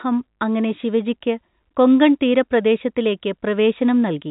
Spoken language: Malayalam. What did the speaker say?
അങ്ങനെ ശിവജിക്ക് കൊങ്കൺതീരപ്രദേശത്തിലേക്ക് പ്രവേശനം നൽകി.